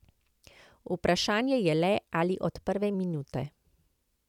Vprašanje je le, ali od prve minute.